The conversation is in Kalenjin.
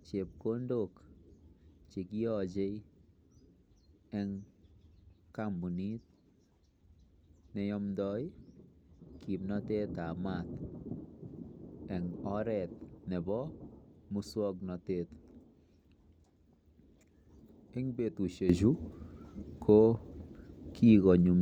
chepkondok eng kampunit neyomdoi kimnotetab maat eng oret nebo muswoknotet. Eng betusiechu ko kikonyumnyumit